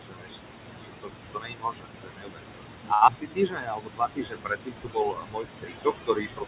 že nešlo. A že to, to není možné, to je neuveriteľné. A asi týždeň alebo dva týždne predtým tu bol môj strýko, ktorý proste, že